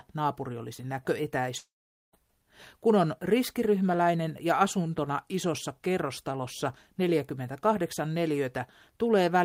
naapuri olisi näköetäisyydellä. Kun on riskiryhmäläinen ja asuntona isossa kerrostalossa 48 neliötä, tulee